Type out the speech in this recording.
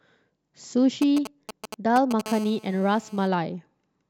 Sushi Dal Makhani and Ras Malai